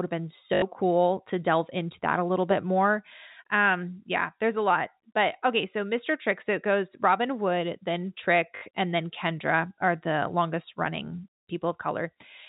would have been so cool to delve into that a little bit more. Um, yeah, there's a lot. But okay, so Mr. Trick. So it goes Robin Wood, then Trick, and then Kendra are the longest running people of color.